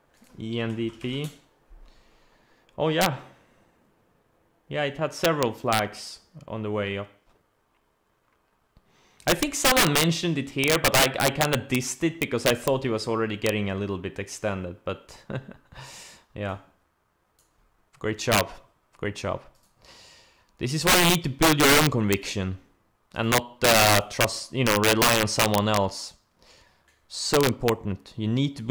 EMDP. Oh yeah. Yeah, it had several flags on the way up. I think someone mentioned it here, but I, I kind of dissed it because I thought it was already getting a little bit extended, but yeah. Great job. Great job. This is why you need to build your own conviction and not uh, trust, you know, rely on someone else. So important. You need to